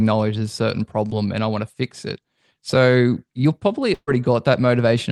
acknowledge there's a certain problem and I want to fix it. So you've probably already got that motivational